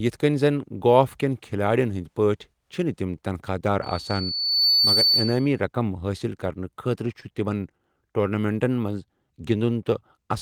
یتھ کٔنہِ زِ گولف کٮ۪ن کھلاڑٮ۪ن ہٕنٛدِ پٲٹھۍ چھِنہٕ تِم تنخواہ دار آسان، مگر انعٲمی رقم حٲصِل کرنہٕ خٲطرٕ چھُ تمن ٹورنامنٹَن منٛز گِنٛدُن تہٕ